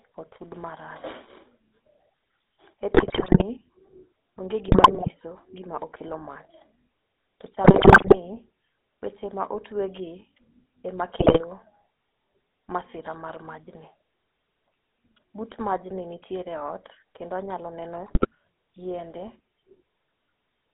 otud marach. E pichani, onge gi ma nyiso gi ma okello mach. To chal mana ni, weche ma otwegi, emakelo, masira mar majni. But majni nitiere ot kendo anyalo neno, yiende,